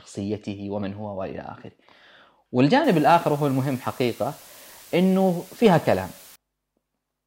وشخصيته ومن هو والى اخره. والجانب الاخر وهو المهم حقيقه انه فيها كلام.